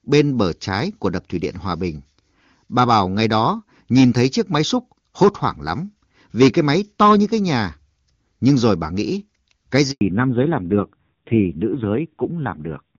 bên bờ trái của đập thủy điện Hòa Bình. Bà bảo ngày đó nhìn thấy chiếc máy xúc hốt hoảng lắm vì cái máy to như cái nhà. Nhưng rồi bà nghĩ cái gì nam giới làm được thì nữ giới cũng làm được